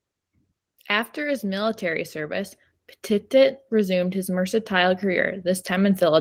After his military service, Pettit resumed a mercantile career, this time in